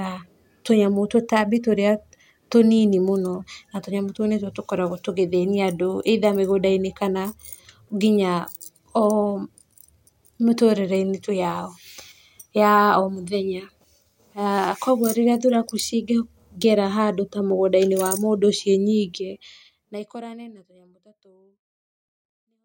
tũtambi tũrĩa tũnini na tũnyamũ tũu nĩ tuo tũkoragwo tũgĩthĩnia andũ, either mũgũnda-inĩ kana nginya mĩtũrĩre-inĩ tu ya o mũthenya, kwoguo thuraku rĩrĩa cingĩgera handũ ta mũgũnda-inĩ wa mũndũ ũcio nyingĩ na ikorane na tũnyamũ ta tũu nĩ